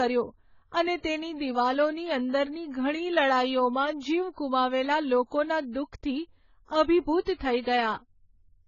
કર્યો અને તેની દિવાલોની અંદરની ઘણી લડાઈઓમાં જીવ ગુમાવેલા લોકોના દુઃખથી અભિભૂત થઈ ગયાં.